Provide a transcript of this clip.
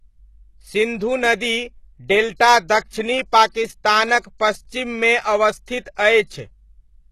सिन्धु नदी डेल्टा दक्षिणी पाकिस्तानक पश्चिममे अवस्थित अछि।